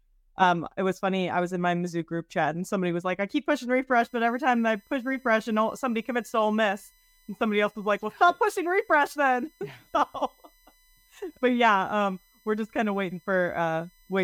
Um, it was funny. I was in my Mizzou group chat and somebody was like, I keep pushing refresh, but every time I push refresh and somebody commits to Ole Miss, and somebody else was like, well, stop pushing refresh then. so, but yeah, um, we're just kind of waiting for, uh, waiting